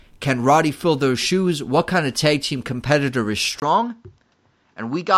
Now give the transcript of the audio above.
Can Roddy fill those shoes? What kind of tag team competitor is strong? And we got